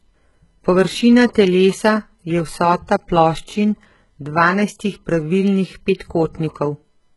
Površina telesa je vsota ploščin dvanajstih pravilnih petkotnikov.